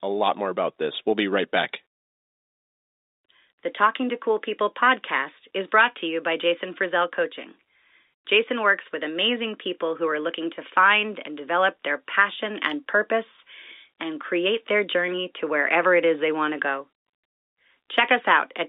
a lot more about this. We'll be right back. The Talking to Cool People podcast is brought to you by Jason Frizzell Coaching. Jason works with amazing people who are looking to find and develop their passion and purpose and create their journey to wherever it is they want to go. Check us out at